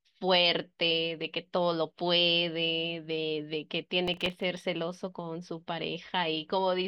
fuerte, de que todo lo puede, de, de que tiene que ser celoso con su pareja y como